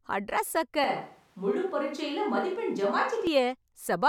அட்ரா சக்க! முழு பரிட்சையில் மதிப்பெண் ஜமாச்சிட்டியே,